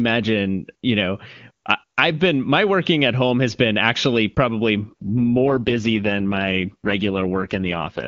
imagine you know I, i've been my working at home has been actually probably more busy than my regular work in the office